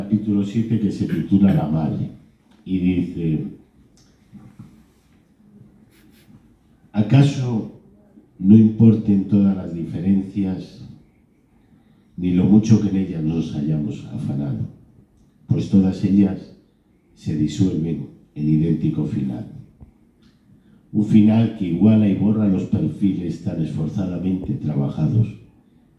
capítulo 7 que se titula La Madre y dice, ¿acaso no importen todas las diferencias ni lo mucho que en ellas nos hayamos afanado, pues todas ellas se disuelven en idéntico final. Un final que iguala y borra los perfiles tan esforzadamente trabajados,